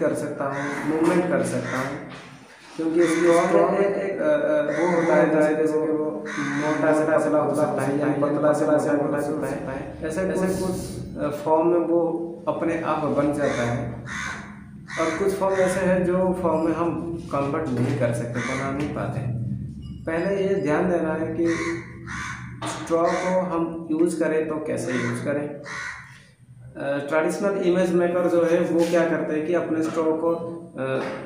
कर सकता हूँ मूवमेंट कर सकता हूँ क्योंकि स्ट्रॉ में एक वो होता है जैसे कि वो मोटा से पतला हो सकता है यानी पतला से मोटा भी हो सकता है ऐसे कुछ फॉर्म में वो अपने आप बन जाता है और कुछ फॉर्म ऐसे हैं जो फॉर्म में हम कन्वर्ट नहीं कर सकते बना नहीं पाते पहले ये ध्यान देना है कि स्ट्रॉ को हम यूज़ करें तो कैसे यूज़ करें ट्रेडिशनल इमेज मेकर जो है वो क्या करते हैं कि अपने स्ट्रॉ को